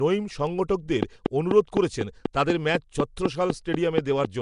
নঈম সংগঠকদের, অনুরোধ, করেছেন, তাদের ম্যাচ, ছত্রসাল স্টেডিয়ামে দেওয়ার